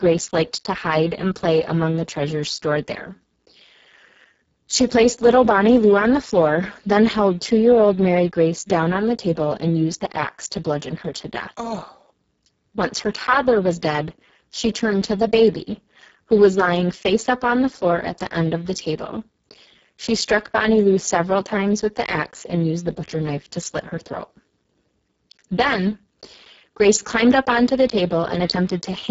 Grace liked to hide and play among the treasures stored there. She placed little Bonnie Lou on the floor, then held two year old Mary Grace down on the table and used the axe to bludgeon her to death. Oh. Once her toddler was dead, she turned to the baby, who was lying face up on the floor at the end of the table. She struck Bonnie Lou several times with the axe and used the butcher knife to slit her throat. Then, Grace climbed up onto the table and attempted to hang